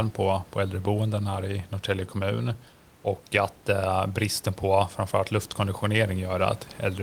på, på äldreboenden här i Norrtälje kommun och att eh, bristen på framförallt luftkonditionering gör att